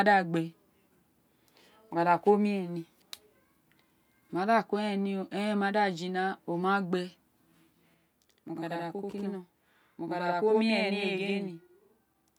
da gbe mo ka dá kọ omiren ni mio ma da ko eren hi eren ma da lina o ma abe mo ka da ko ko kino mu ka da ka omiven nr mu